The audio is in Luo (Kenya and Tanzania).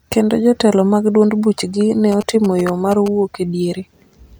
kendo jotelo mag duond buchgi ne otimo yo mar wuok e diere.